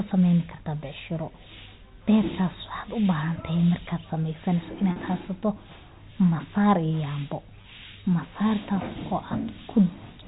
samaymi kartaa biisharo. Beer taas waxaad u baahan tahay markaad samaysanayso inaad haato masaar iyo jaambo. Masaar taas oo aad kun